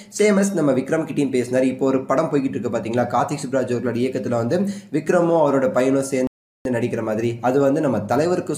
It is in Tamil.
சேமஸ் நம்ம விக்ரம் கிட்டையும் பேசினார் இப்போ ஒரு படம் போய்கிட்டு இருக்கு பார்த்தீங்களா கார்த்திக் சுப்ராஜ் அவர்களோட இயக்கத்தில் வந்து விக்ரமும் அவரோட பையனும் சேர்ந்து நடிக்கிற மாதிரி அது வந்து நம்ம தலைவருக்கு